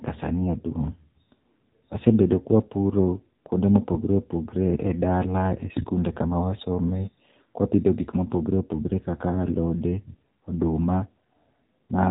nyaka sani aduong'. Asebedo kapuro kuonde mopogore opogore ,edala, e sikunde kuonde ma wasome ka wapidho gik mopogore opogore kaka alode, oduma .